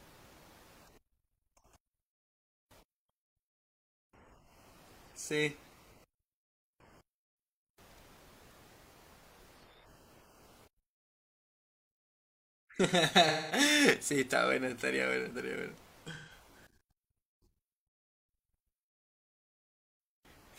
Sí. sí, está bueno, estaría bueno, estaría bueno.